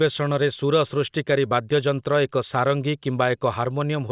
ପରିବେଷଣରେ ସୁର ସୃଷ୍ଟିକାରୀ ବାଦ୍ୟଯନ୍ତ୍ର ଏକ ସାରଙ୍ଗୀ କିମ୍ବା ଏକ ହାରମୋନିୟମ୍